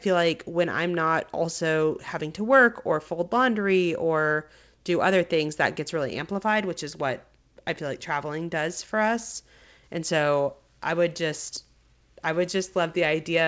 feel like when I'm not also having to work or fold laundry or do other things, that gets really amplified, which is what I feel like traveling does for us. And so I would just I would just love the idea